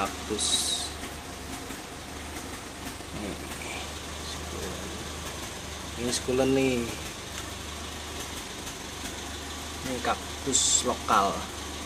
kaktus nih Ini sekulen nih. Ini kaktus lokal.